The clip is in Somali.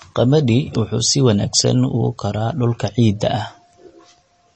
Qamadi wuxuu si wanaagsan ugu koraa dhulka ciidda ah.